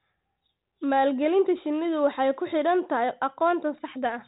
Maalgelinta shinnidu waxay ku xidhan tahay aqoonta saxda ah.